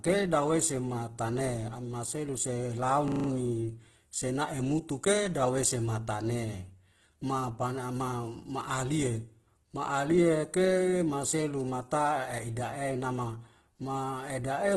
ke dawese matane amaselu se launi sena'i mutuke dawese matane mau pana amaum ma'ahlie ma'alie ke maselu mata e'ida'e nama ma eda'ehum